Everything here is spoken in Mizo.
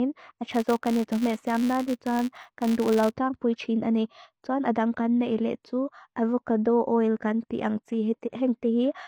Acha zo kani tume siam nan dil tuan. Kandu ulaw tang pui chin ani. Tuan adang kan neile tu. Avocado oil ganti anchi heng tehi.